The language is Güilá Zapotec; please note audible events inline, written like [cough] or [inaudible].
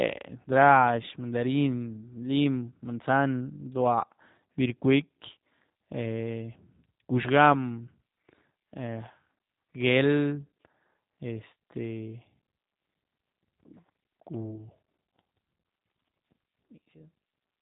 nrazh, mandarín, lim, manzan, bduá, bircuíc'w, [hesitation] eh guxgam, [hesitation] geel, este cu, nizi ni nana.